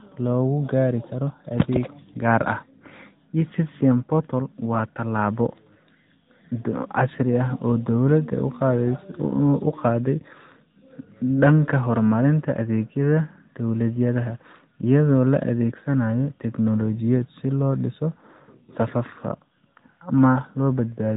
loogu gaaro adeeg gaar ah. eCitizen portal waa tallaabo casri ah oo dowladda u qaaday dhanka horumarinta adeegyada dadweynaha, iyadoo la adeegsanayo teknoolojiyad si loo dhiso safafka, loo badbaadiyo